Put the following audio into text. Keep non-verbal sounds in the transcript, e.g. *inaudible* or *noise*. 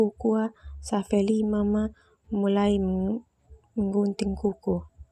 kuku ah, safe limam ah, mulai *hesitation* menggunting kuku.